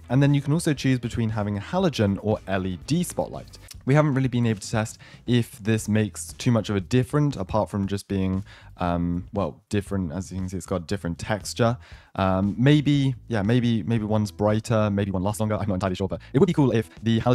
and then you can also choose between having a halogen or LED spotlight we haven't really been able to test if this makes too much of a difference apart from just being, um, well, different. As you can see, it's got different texture. Um, maybe, yeah, maybe, maybe one's brighter, maybe one lasts longer. I'm not entirely sure, but it would be cool if the halogen